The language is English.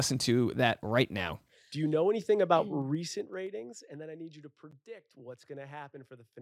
listen to that right now. Do you know anything about recent ratings? And then I need you to predict what's going to happen for the